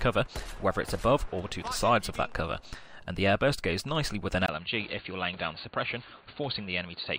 cover, whether it's above or to the sides of that cover. And the airburst goes nicely with an LMG if you're laying down suppression, forcing the enemy to take